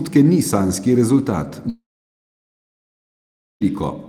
ni sanjski rezultat, veliko.